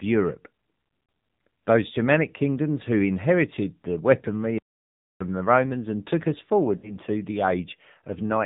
Europe. Those Germanic kingdoms who inherited the weaponry from the Romans and took us forward into the age of